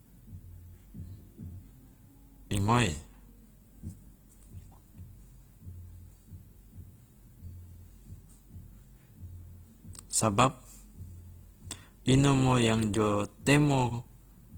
ngoe, sabab inomo yang jo temo